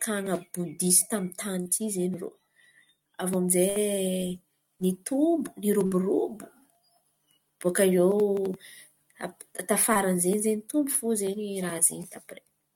bodista amin'ny tan̈y ty zen̈y irô. Avô aminjay nitombo niroborobo baka eo, tafara zen̈y nitombo fô raha izen̈y ta-pre.